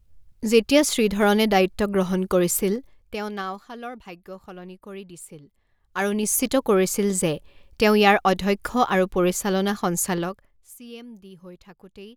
যেতিয়া শ্ৰীধৰণে দায়িত্ব গ্ৰহণ কৰিছিল তেওঁ নাওশালৰ ভাগ্য সলনি কৰি দিছিল আৰু নিশ্চিত কৰিছিল যে তেওঁ ইয়াৰ অধ্যক্ষ আৰু পৰিচালনা সঞ্চালক চি এম ডি হৈ থাকোঁতেই